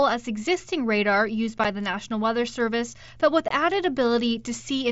as existing radar used by the National Weather Service, but with added ability to see